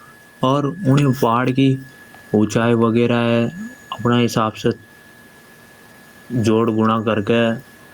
अर उनी पहाड की ऊँचाई ये जोड़ गुना करके